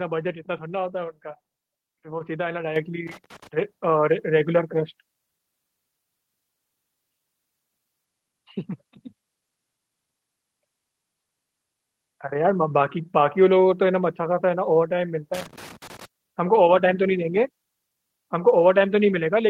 budget इतना ठंडा होता है उनका फिर वो सीधा है ना डायरेक्टली रे, रेगुलर क्रस्ट अरे यार म- बाकी बाकी वो लोगों को तो है ना अच्छा खासा है ना ओवर टाइम मिलता है हमको ओवर टाइम तो नहीं देंगे हमको ओवर टाइम तो नहीं मिलेगा